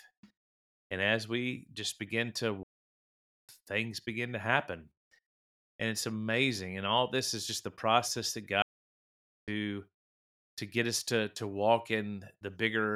and as we just begin to walk things begin to happen and it's amazing and all this is just the process that god to to get us to to walk in the bigger